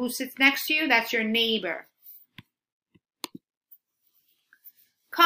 who sits next to you? That's your neighbor.